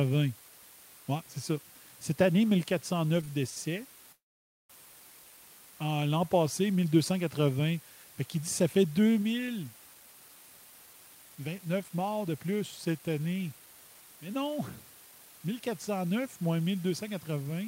c'est ça. Cette année, 1409 décès. L'an passé, 1280. Fait qu'il dit ça fait 2029 morts de plus cette année. Mais non! 1409 moins 1280,